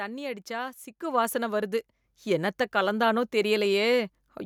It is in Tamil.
தண்ணி அடிச்சா சிக்கு வாசன வருது என்னத்த கலந்தானோ தெரியலையே,